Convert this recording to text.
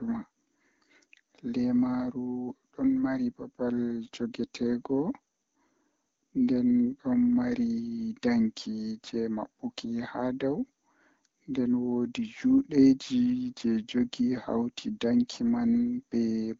wawan